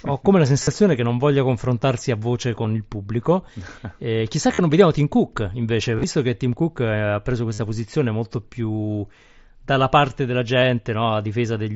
Ho come la sensazione che non voglia confrontarsi a voce con il pubblico. Eh, chissà che non vediamo Tim Cook invece, visto che Tim Cook eh, ha preso questa posizione molto più dalla parte della gente, no? a difesa degli